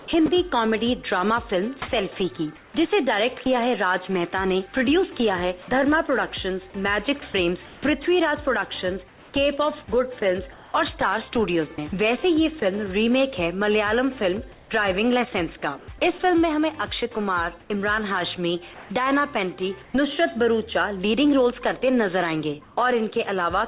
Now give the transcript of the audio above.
Hindi comedy drama film selfie की जिसे direct किया है राज मेहता ने प्रोड्यूस किया है Dharma productions, magic frames Prithviraj productions, cape of good films और स्टार स्टूडियोज ने वैसे ये फिल्म रीमेक है मलयालम फिल्म ड्राइविंग लाइसेंस का इस फिल्म में हमें अक्षय कुमार इमरान हाशमी डायना पेंटी नुसरत बरूचा लीडिंग रोल्स करते नजर आएंगे और इनके अलावा